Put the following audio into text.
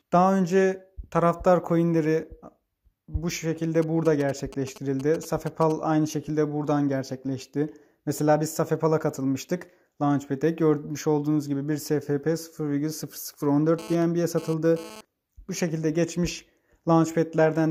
Daha önce taraftar coinleri bu şekilde burada gerçekleştirildi. Safepal aynı şekilde buradan gerçekleşti. Mesela biz Safepal'a katılmıştık. Launchpad'e görmüş olduğunuz gibi bir SFP 0,0014 BNB'ye satıldı. Bu şekilde geçmiş Launchpad'lerden